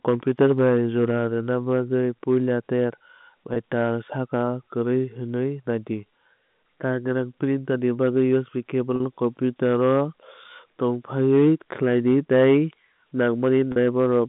computer bai jora rwna bagwi puila tar eba tar sara kwrwi hwnwi naidi. Tar gunang printer ni bagwi USB cable no computer o thepaoui khlai di tei nangmani driver rok